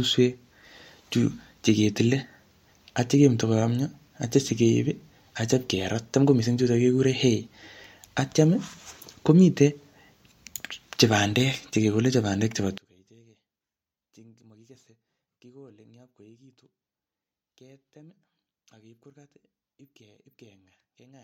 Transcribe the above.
susweek chegetile atyo kemoto koyomyo atya nyageiib iih acham keraat acham chuto kegureen hay aatyaam iih kobandeek chegegole ko bandeek ichegeen che mogigese kigole ngoob koegitun ketem iih ak keiib kurgaat iih ib kengaa kengaeen